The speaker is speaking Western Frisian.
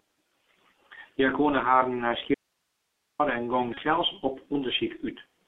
Hja koene harren nijsgjirrigens ynhâlde en gongen sels op ûndersyk út.